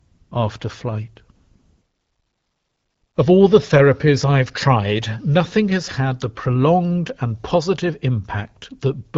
after flight. Of all the therapies I've tried, nothing has had the prolonged and positive impact that